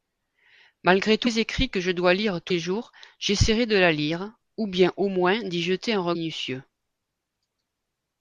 Malgré tous les écrits que je dois lire tous les jours j’essaierai de la lire, ou bien au moins d’y jeter un regard minutieux.